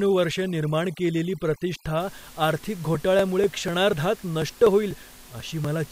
वर्षानुवर्षे निर्माण केलेली प्रतिष्ठा आर्थिक घोटाळ्यामुळे क्षणार्धात नष्ट होईल अशी मला